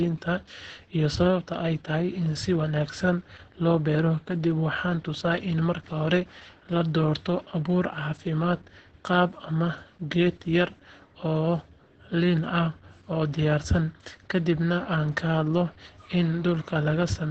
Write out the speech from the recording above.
liinta iyo sababta ay tahay in si wanaagsan loo beero kadib waxaan tusaa in marka hore la doorto abuur caafimaad qaba ama geed yar oo liin ah oo diyaarsan kadibna aan ka hadlo in dhulka laga